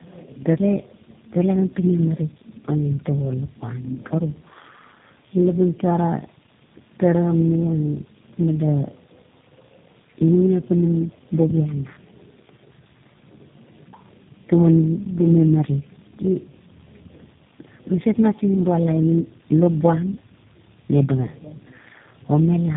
talegan tume marik onim tago lukuan, karuk ina kiun tuara, tara maiang mada inamaniap onim bovianam, ton tume marik, maset masingbuala lop buam meba omela